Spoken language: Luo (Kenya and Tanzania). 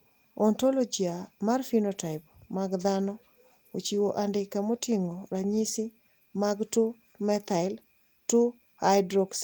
Ontologia mar phenotype mag dhano ochiwo andika moting`o ranyisi mag 2 methyl 3